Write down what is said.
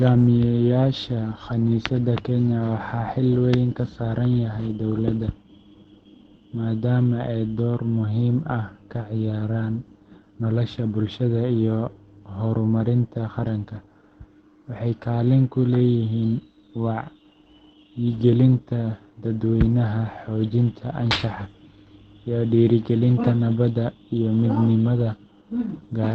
Hoggaamiyeyaasha kaniisadaha Kenya waxa xil uga yaalla dowladda dhowr siyaabood oo muhiim ah, maadaama ay ka mid yihiin hay’adaha bulshada saameynta weyn ku leh nolosha dadweynaha. Xilkaasi wuxuu noqon karaa mid: Xagga Anshaxa iyo Wacyigelinta Dadweynaha: Kaniisaduhu waxay door weyn ka qaataan dhiirrigelinta anshaxa wanaagsan, wada noolaanshaha, iyo nabadda. Hoggaamiyeyaasha kaniisadaha waxaa laga filayaa inay ka shaqeeyaan xasilloonida bulshada, gaar